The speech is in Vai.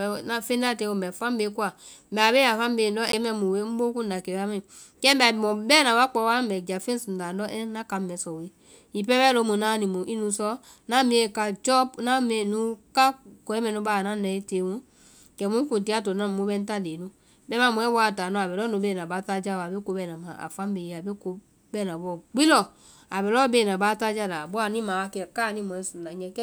na feŋ nda tie ŋ boo mbɛ family kɔa, mbɛ a bea family ye ndɔ kɛmɛ mu woe ŋ boo kuŋnda kɛmɛɛ wa mai. Kɛ mbɛ mɔ bɛ́na wa kpao wa mbɛ jáfeŋ sunda a ndɔ ɛɛh na kaŋ mɛɛ sɔ, hiŋi pɛɛ bɛɛ lomu náani mu i nu sɔ, na minyɛ ká jɔ́, na minyɛe nu ká kɔi mɛ nu baɔ na nae tée mu kɛmu ŋ kuŋ tia tona nu mu bɛ ŋ ta leŋɛ nu. Bɛimaã mɔɛ a ta nu a bɛ lɔɔ bee na bátájaa wa, a bee ko bɛna ma a family. a bee ko bɛna bɔɔ gbi lɔ. bɔɔ anui ma wa kɛ anuĩ mɔɛ sunda níɛ, kɛ